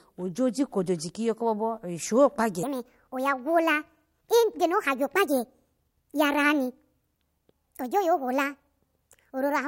ojoji kojoji kiyo kobo bo oyi shokpagye ome oya kwolai biyo ni ahagye okpgye ya rani ogyo yo hola orora